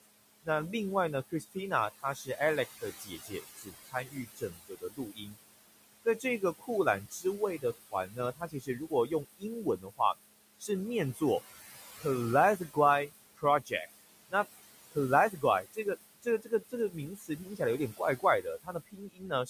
那另外呢，Christina 她是 Alex 的姐姐，只参与整个的录音。在这个酷懒之位的团呢，它其实如果用英文的话是念作 c l a z g i g u e Project，那 classical 这个这个这个这个名词听起来有点怪怪的，它的拼音呢